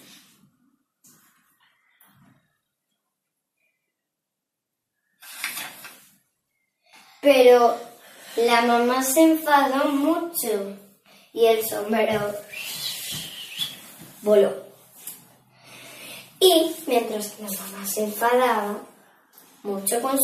Pero la mamá se enfadó mucho y el sombrero voló. Y mientras la mamá se enfadaba, mucho con